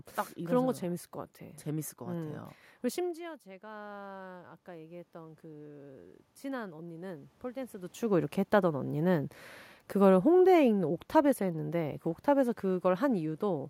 딱 그런 거 재밌을 것 같아. 재밌을 것 음. 같아요. 그리고 심지어 제가 아까 얘기했던 그 친한 언니는 폴댄스도 추고 이렇게 했다던 언니는 그걸 홍대에 있는 옥탑에서 했는데 그 옥탑에서 그걸 한 이유도